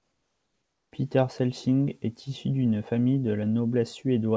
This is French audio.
Peter Celsing est issu d'une famille de la noblesse suédoise,